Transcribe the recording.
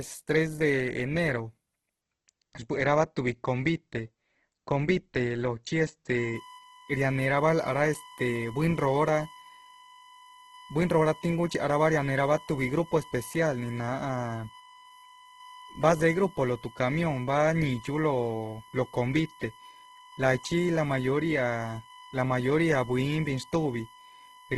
tres de enero shbuéherabah tuhbi convite, convite lohochxí este rianéherabah lac este, bwín róho raa bwín róhoraa tin gudxiáharabah. rianeherabah tuhbi grupo especial nin náha bah dzéhe grupo lóho tuhbi camión, báhñídxiuh lóho convite lahayichxí la mayoria, la mayoria bwín, binshtuhbi,